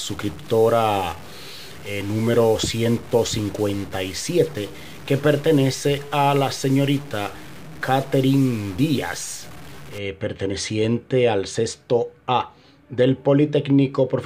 suscriptora número 157 que pertenece a la señorita Catherine Díaz, eh, perteneciente al sexto A del Politécnico